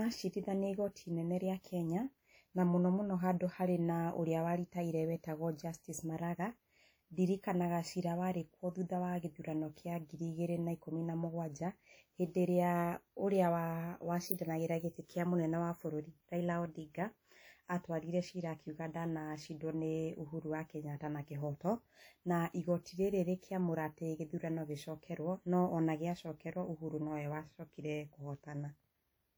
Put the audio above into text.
acirithania igoti-inĩ rĩa Kenya, na mũno mũno handũ harĩa harĩ na ũrĩa waritaire wetagwo Justice Maraga. Ndirikanaga cira warĩ kuo thutha wa gĩthurano kĩa ngĩri igĩrĩ na ikũmi na mũgwanja, hĩndĩ ĩrĩa ũrĩa wa cindanagĩra gĩtĩ kĩa mũtongoria wa bũrũri, Raila Ondinga atwarire cira akiuga ndanacindwo nĩ ũhuru wa kĩnyata na kĩhoto na igoti rĩrĩ rĩkĩamũra atĩ gĩthurano gĩcokerwo, no ona gĩacokerwo ũhuru nowe wacokire kũhotana